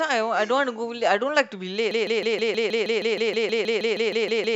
one I want don't wanna go late I don't like to be late